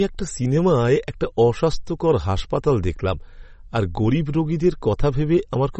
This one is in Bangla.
একটা সিনেমায় একটা অস্বাস্থ্যকর হাসপাতাল দেখলাম আর গরীব রোগীদের কথা ভেবে আমার খুব